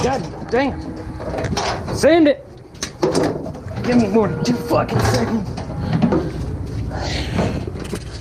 God damn. Send it. Give me more than two fucking seconds.